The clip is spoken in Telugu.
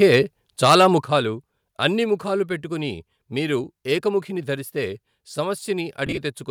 చాలా ముఖాలు, అన్ని ముఖాలు పెట్టుకుని మీరు ఏఖముఖిని ధరిస్తే సమస్యని అడిగి తెచ్చుకున్నట్టే.